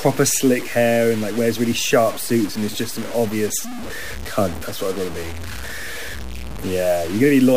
proper slick hair and like wears really sharp suits and is just an obvious cunt. That's what I'd want to be. Yeah, you're gonna be lawyer.